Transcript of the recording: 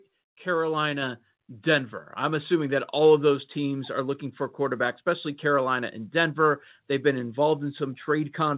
Carolina, Denver. I'm assuming that all of those teams are looking for quarterbacks, especially Carolina and Denver. They've been involved in some trade